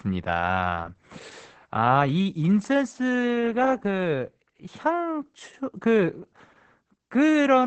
하셨습니다. 아, 이 인센스가 그 향초 그 그런